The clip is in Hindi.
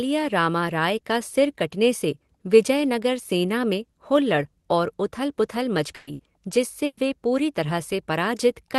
आलिया रामा राय का सिर कटने से विजयनगर सेना में हुल्लड़ और उथल पुथल मच गई जिससे वे पूरी तरह से पराजित कर